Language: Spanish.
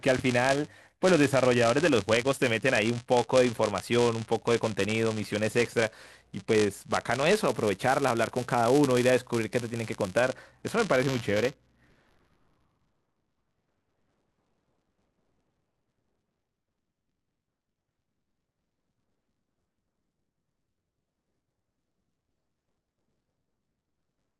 al final, pues los desarrolladores de los juegos te meten ahí un poco de información, un poco de contenido, misiones extra, y pues bacano eso, aprovecharla, hablar con cada uno, ir a descubrir qué te tienen que contar. Eso me parece muy chévere.